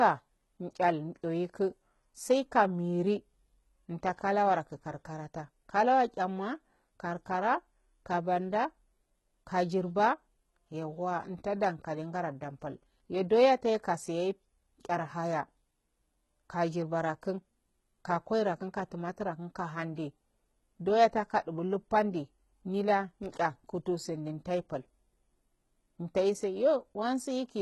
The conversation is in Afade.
ka mchal mdoiku saikal miri mtakala wara karkarata kalawo chamona karkara kabande kajirba yauwa nta dankalinda gadam pal iyo doyade kasiye charahaya kajirabara kun ka hande doya takdubal pande nyila ncha kutu sendin tai pul mtehesai yo wanti ise